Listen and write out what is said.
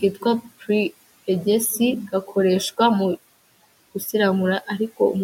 kitwa Pre Pegisi gakoreshwa mu gusiramura ariko